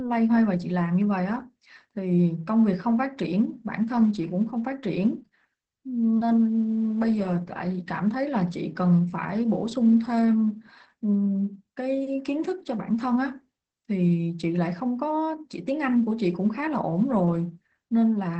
loay hoay và chị làm như vậy á thì công việc không phát triển, bản thân chị cũng không phát triển. Nên bây giờ tại cảm thấy là chị cần phải bổ sung thêm Ừm, cái kiến thức cho bản thân á thì chị lại không có chị tiếng Anh của chị cũng khá là ổn rồi nên là